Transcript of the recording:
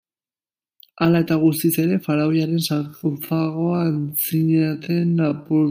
Hala eta guztiz ere, faraoiaren sarkofagoa, antzinatean